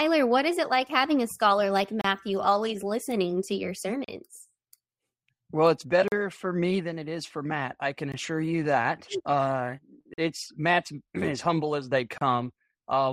Tyler, what is it like having a scholar like Matthew always listening to your sermons? Well, it's better for me than it is for Matt. I can assure you that. Uh, it's Matt's as humble as they come. Uh,